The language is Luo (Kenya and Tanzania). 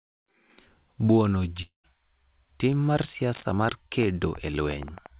Buono Ji: Tim mar siasa mar kedo e lweny